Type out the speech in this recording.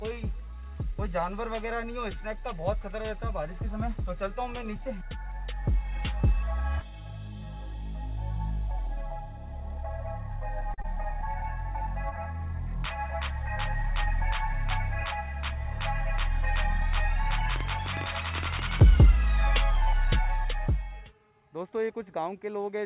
कोई कोई जानवर वगैरह नहीं हो स्नैक का बहुत खतरा रहता है बारिश के समय तो चलता हूँ मैं नीचे दोस्तों ये कुछ गांव के लोग हैं